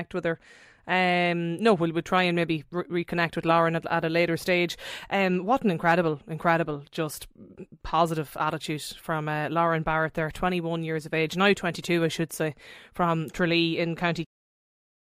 with her. Um, no, we'll, we'll try and maybe re- reconnect with Lauren at, at a later stage. Um, what an incredible, incredible, just positive attitude from uh, Lauren Barrett there, 21 years of age, now 22, I should say, from Tralee in County Kerry. And